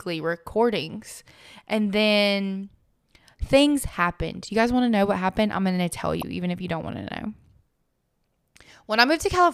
recordings. And then things happened. You guys want to know what happened? I'm going to tell you, even if you don't want to know. When I moved to California